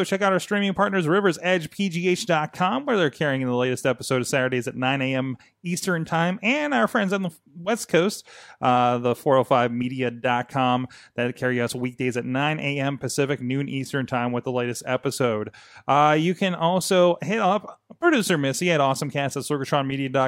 check out our streaming partners rivers edge where they're carrying in the latest episode of Saturdays at 9 a.m. Eastern Time. And our friends on the West Coast, uh, the 405media.com, that carry us weekdays at 9 a.m. Pacific, noon Eastern Time with the latest episode. Uh, you can also hit up producer Missy at awesomecast at sorgatronmedia.com